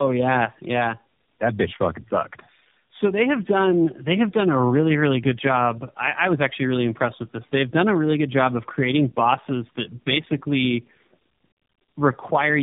yeah, yeah. That bitch fucking sucked. So they have done they have done a really really good job. I, I, was actually really impressed with this. They've done a really good job of creating bosses that basically require